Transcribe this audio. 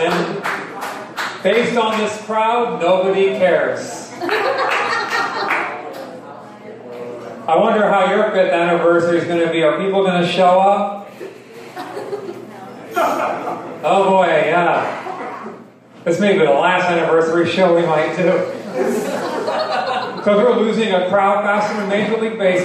And based on this crowd, nobody cares. I wonder how your fifth anniversary is going to be. Are people going to show up? oh boy, yeah. This may be the last anniversary show we might do. Because we're losing a crowd faster than Major League